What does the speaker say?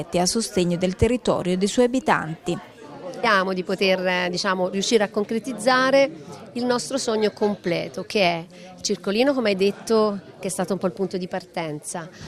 a sostegno del territorio e dei suoi abitanti speriamo di poter diciamo, riuscire a concretizzare il nostro sogno completo che è il circolino come hai detto che è stato un po' il punto di partenza,